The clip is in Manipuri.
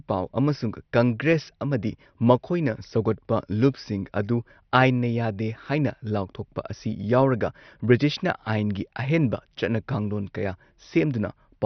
ꯄꯥꯎ ꯑꯃꯁꯨꯡ ꯀꯪꯒ꯭ꯔꯦꯁ ꯑꯃꯗꯤ ꯃꯈꯣꯏꯅ ꯁꯧꯒꯠꯄ ꯂꯨꯞꯁꯤꯡ ꯑꯗꯨ ꯑꯥꯏꯟꯅ ꯌꯥꯗꯦ ꯍꯥꯏꯅ ꯂꯥꯎꯊꯣꯛꯄ ꯑꯁꯤ ꯌꯥꯎꯔꯒ ꯕ꯭ꯔꯤꯇꯤꯁꯅ ꯑꯥꯏꯟꯒꯤ ꯑꯍꯦꯟꯕ ꯆꯠꯅ ꯀꯥꯡꯂꯣꯟ ꯀꯌꯥ ꯁꯦꯝꯗꯨꯅ